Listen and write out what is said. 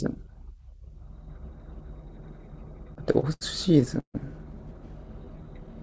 ズン。だってオフシーズン